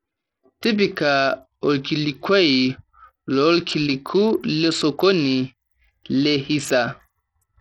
tipika orkilikuai loorkiliku losokoni le hisa